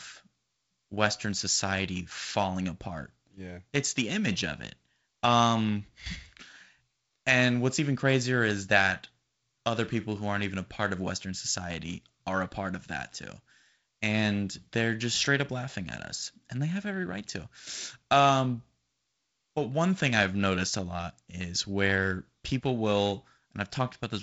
Western society falling apart. Yeah, it's the image of it. Um, and what's even crazier is that other people who aren't even a part of Western society are a part of that too. And they're just straight up laughing at us, and they have every right to. Um, but one thing I've noticed a lot is where people will, and I've talked about this